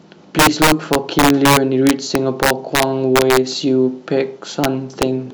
Please Look For Kinley when YOU REACH Singapore Kwong Wai Siew Peck San Theng